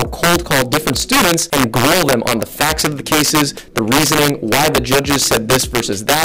cold call different students and grill them on the facts of the cases, the reasoning, why the judges said this versus that,